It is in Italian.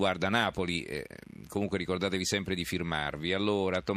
riguarda Napoli. Eh, comunque ricordatevi sempre di firmarvi. Allora,